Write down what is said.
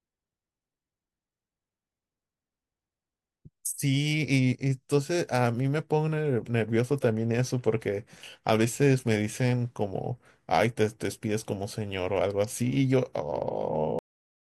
Sí, y, y entonces a mí me pone ner- nervioso también eso porque a veces me dicen como, ay, te, te despides como señor o algo así, y yo, "Oh,